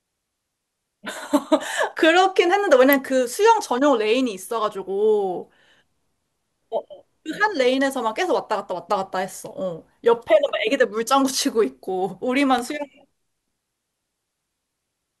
그렇긴 했는데 왜냐면 그 수영 전용 레인이 있어가지고 한 레인에서 막 계속 왔다 갔다 왔다 갔다 했어. 어. 옆에는 막 애기들 물장구 치고 있고 우리만 수영.